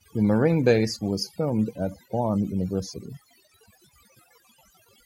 The Marine Base was filmed at Bond University.